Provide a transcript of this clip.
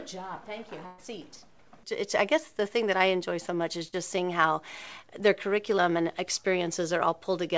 job. Thank you. Have a seat. It's, I guess the thing that I enjoy so much is just seeing how their curriculum and experiences are all pulled